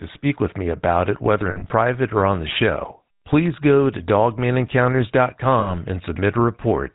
to speak with me about it, whether in private or on the show, please go to dogmanencounters.com and submit a report.